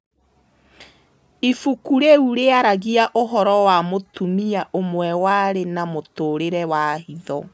Ibuku rĩu rĩaragia ũhoro wa mũtumia ũmwe warĩ na mũtũũrĩre wa hitho.